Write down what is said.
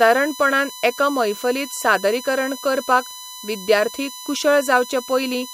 सादारणपणान एका मैफलींत सादरीकरण करपाक विद्यार्थी कुशळ जावचे पयलीं